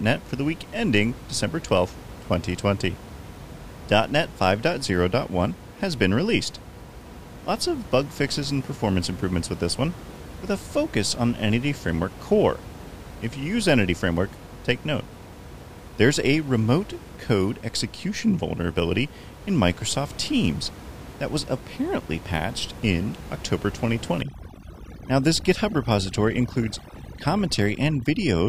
for the week ending December 12th, 2020. .NET 5.0.1 has been released. Lots of bug fixes and performance improvements with this one, with a focus on Entity Framework Core. If you use Entity Framework, take note. There's a remote code execution vulnerability in Microsoft Teams that was apparently patched in October 2020. Now, this GitHub repository includes commentary, and videos